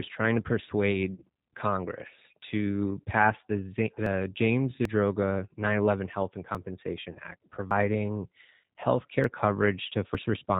trying to persuade Congress to pass the, Z- the James Zadroga 9/11 Health and Compensation Act, providing health care coverage to first